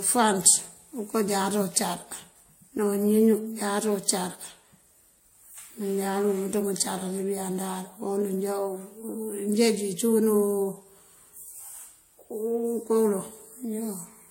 ufanţ okaa jáaţa ucar ná uñiñú jáaţá ucar. Ujáaţá ucar di bëëyandar. Koondú joo unjeej uwí cíiwun ukooloŋ